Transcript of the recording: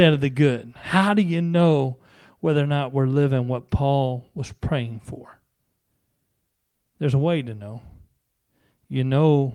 of the good? How do you know whether or not we're living what Paul was praying for? There's a way to know. You know